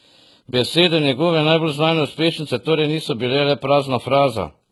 Besede njegove najbolj znane uspešnice torej niso bile le prazna fraza.